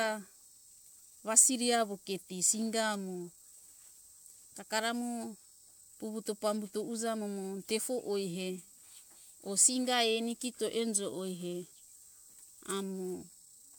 wasiri awo keti singa amo kakara mo puvuto pambuto uja amo mo tefo oihe or singa eni kito enjo oihe amo